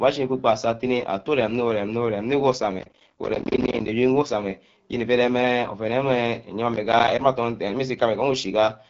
wen ashimi uey asah atini ateh urem nni, urem nni gu usah mme, urem nni-nni ku usor ameh yene ifu reme ouen iyemeh iyourma agad mmusi gaba agon eshi gaa